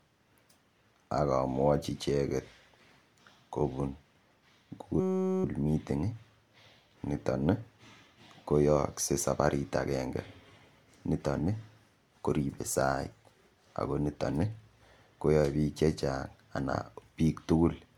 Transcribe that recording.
akomwochi icheket kobun google meeting niton koyookset safarit akenge niton kiribe sait akoniton koyoe biik che chang anan biik tugul